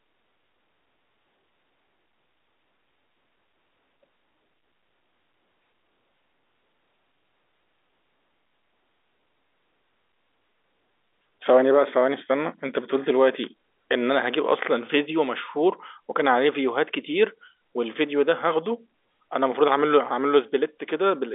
ثواني بقى ثواني استنى انت بتقول دلوقتي ان انا هجيب اصلا فيديو مشهور وكان عليه فيوهات كتير والفيديو ده هاخده انا المفروض اعمل له اعمل له سبليت كده بالاي